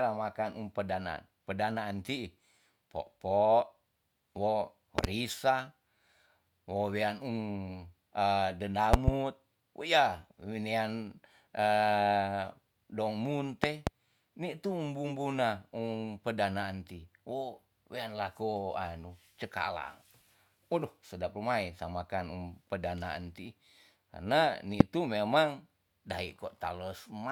makan empedana padanaan ti'i poo'po wo werisa wo wean dedanut wea wenean e dong munte ni tu bumbu na em pedaan ti wo wean lako anu cekalang odo sedap remae sa makan em pedanaan ti'i karena ni tu memang dae kwa ta los